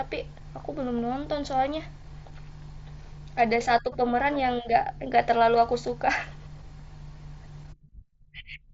tapi aku belum nonton soalnya ada satu pemeran yang nggak nggak terlalu aku suka